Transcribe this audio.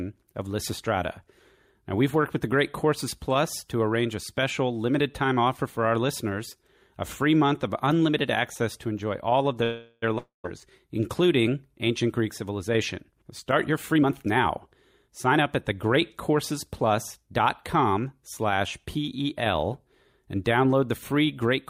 of Lysistrata. Now, we've worked with the Great Courses Plus to arrange a special limited time offer for our listeners a free month of unlimited access to enjoy all of their lectures, including Ancient Greek Civilization. Start your free month now Sign up at thegreatcoursesplus.com slash P-E-L and download the free Great